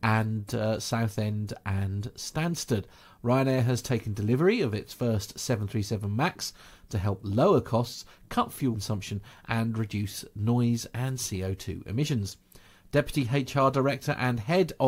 and uh, Southend and Stansted. Ryanair has taken delivery of its first 737 MAX to help lower costs, cut fuel consumption, and reduce noise and CO2 emissions. Deputy HR Director and Head